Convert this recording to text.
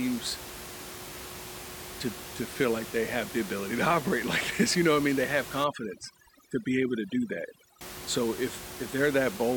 seems to to feel like they have the ability to operate like this. You know I mean? They have confidence to be able to do that. So if if they're that